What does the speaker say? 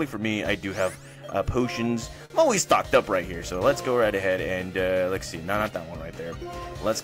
for me, I do have uh, potions. I'm always stocked up right here, so let's go right ahead and uh, let's see. No, not that one right there. Let's